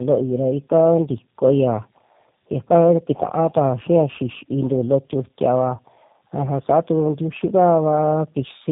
looi ra ika ntikoiya yaka kitaa ta xia xixiitu loo tiutia'va uju saa tu tiuxi kaava a kisivata